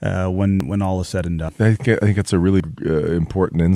Uh, when when all is said and done. I think, I think it's a really uh, important